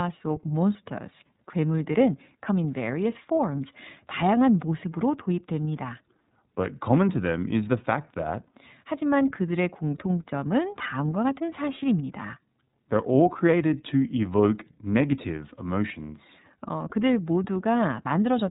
속 monsters 괴물들은 come in various forms 다양한 모습으로 도입됩니다. But common to them is the fact that 하지만 그들의 공통점은 다음과 같은 사실입니다. They're all created to evoke negative emotions. 어, 그들 모두가 만들어졌다는